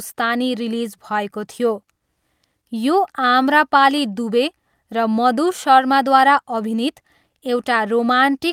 Hindustani release भएको थियो, यो आम्रपाली दुबे र मधु शर्माद्वारा अभिनीत एउटा रोमान्टिक